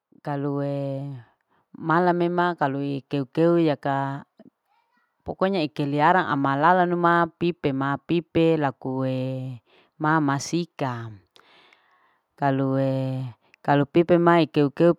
kalue malam mema. kalue keu. keu ya ka pokoknya ikeliaran ama lala numa pipe ma. pipe lakue mama sika lakue. kalue, kalau pipe keu. keu